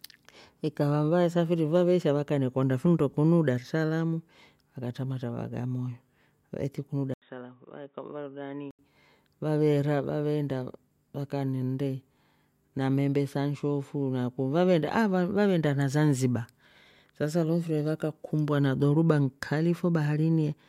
ikava vaesafiri vaveesha vakanekonda finndo kunu darsalamu vakatramatra bagamoyo eti kunu darsalamu vae- vae nanii vaveera vaveenda vakanennde na membe sa nshofu- ah vaveenda na zanzibar sasa lo mfiri ve vaka kumbwa na dhoruba nkali fo baharini